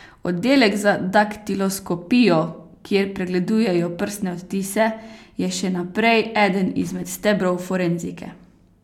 Oddelek za daktiloskopijo, kjer pregledujejo prstne odtise, je še naprej eden izmed stebrov forenzike.